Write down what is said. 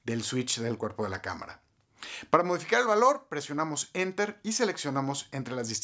del switch del cuerpo de la cámara. Para modificar el valor, presionamos Enter y seleccionamos entre las